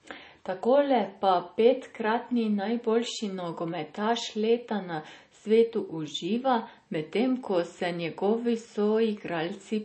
Takole pa petkratni najboljši nogometaš leta na svetu uživa, medtem ko se njegovi soigralci